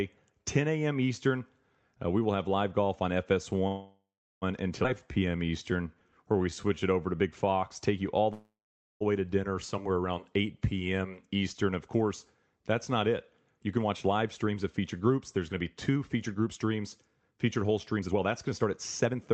10 a.m. Eastern. Uh, we will have live golf on FS1 until 5 p.m. Eastern where we switch it over to Big Fox, take you all the way to dinner somewhere around 8 p.m. Eastern. Of course, that's not it. You can watch live streams of featured groups. There's going to be two featured group streams, featured whole streams as well. That's going to start at 7:30